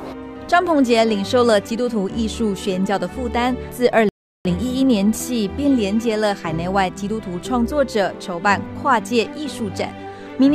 张鹏杰领受了基督徒艺术宣教的负担，自2011年起便连接了海内外基督徒创作者筹办跨界艺术展，明